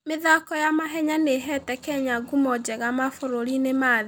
mĩthako ya mahenya nĩ ĩheete Kenya ngumo njega mabũrũri-inĩ ma